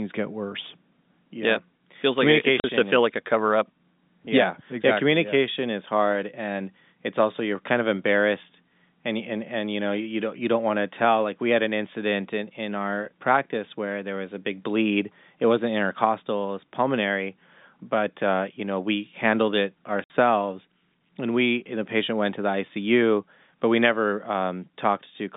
things get worse. Yeah, yeah. feels like it starts to feel like a cover up. Yeah, yeah exactly. Yeah, communication is hard, and it's also you're kind of embarrassed and and and you know you don't you don't want to tell like we had an incident in in our practice where there was a big bleed it wasn't intercostal it was pulmonary but uh, you know we handled it ourselves and we and the patient went to the icu but we never um, talked to